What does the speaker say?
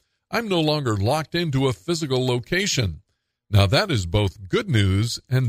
I'm no longer locked into a physical location. Now, that is both good news and